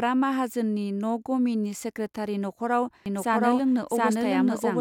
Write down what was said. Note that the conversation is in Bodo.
माहाजोननि न गमिनि सेक्रेथारि नखराव जानो लोंनो अबस्थाया मोजां.